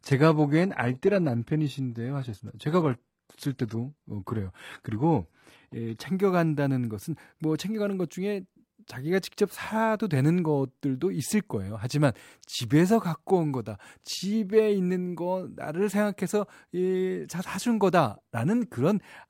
제가 보기엔 알뜰한 남편이신데요. 하셨습니다. 제가 봤을 때도 어, 그래요. 그리고 예, 챙겨간다는 것은 뭐 챙겨가는 것 중에 자기가 직접 사도 되는 것들도 있을 거예요. 하지만 집에서 갖고 온 거다. 집에 있는 거 나를 생각해서 이, 자, 사준 거다라는 그런